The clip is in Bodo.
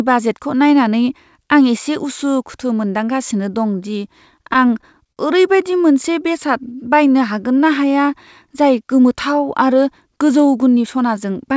बाजेटखौ नायनानै, आं एसे उसुखुथु मोनदांगासिनो दं दि आं ओरैबायदि मोनसे बेसाद बायनो हागोन ना हाया जाय गोमोथाव आरो गोजौ गुननि सनाजों